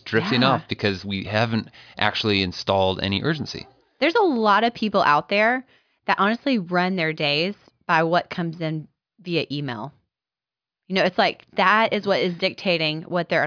drifting yeah. off because we haven't actually installed any urgency. There's a lot of people out there that honestly run their days by what comes in via email. You know, it's like that is what is dictating what they're